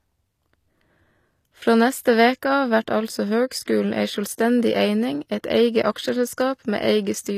Frå neste veke av vert altså høgskulen ei sjølvstendig eining, eit eige aksjeselskap med eige